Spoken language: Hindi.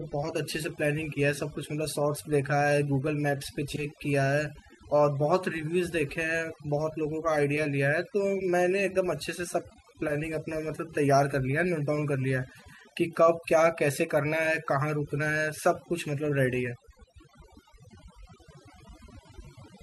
बहुत अच्छे से प्लानिंग किया है सब कुछ मतलब शॉर्ट्स देखा है गूगल मैप्स पे चेक किया है और बहुत रिव्यूज देखे हैं बहुत लोगों का आइडिया लिया है तो मैंने एकदम अच्छे से सब प्लानिंग अपना मतलब तैयार कर लिया है नोट डाउन कर लिया है कि कब क्या कैसे करना है कहाँ रुकना है सब कुछ मतलब रेडी है